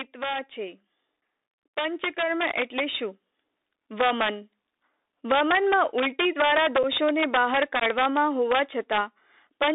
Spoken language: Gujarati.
હિતવા છે પંચકર્મ એટલે શું વમન વમનમાં ઉલટી દ્વારા દોષોને બહાર કાઢવામાં હોવા છતાં